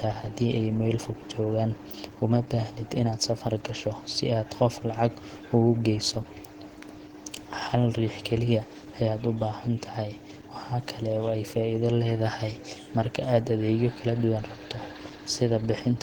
haddii ay meel fog joogaan. Uma baahnid inaad safar gasho si aad qof lacag ugu geyso, hal riix kaliya ayaad u baahan tahay. Waxa kale oo ay faa’iido leedahay marka aad adeegyo kala duwan rabto sida bixinta